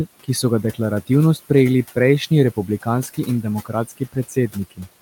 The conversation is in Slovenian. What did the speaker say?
ki so ga deklarativno sprejeli prejšnji republikanski in demokratski predsedniki.